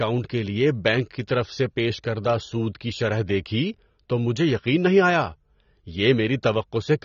Account کے لیے bank کی طرف سے پیش کردہ سود کی شرح دیکھی تو مجھے یقین نہیں آیا! یہ میری توقع سے